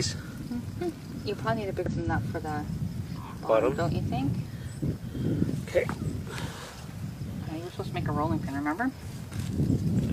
piece? Mm -hmm. You probably need a bigger than that for the bottom, bottom. don't you think? Okay. okay. You're supposed to make a rolling pin, remember?